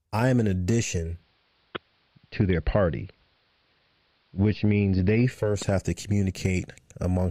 I am an addition to their party, which means they first have to communicate amongst